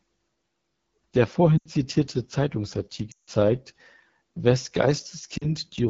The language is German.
Der vorhin zitierte Zeitungsartikel zeigt, wes Geistes Kind die